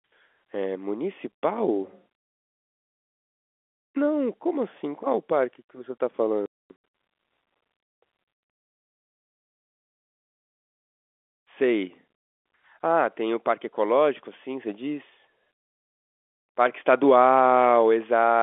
é municipal? Não, como assim? Qual o parque que você está falando? Sei. Ah, tem o parque ecológico, sim, você diz? Parque estadual, exato,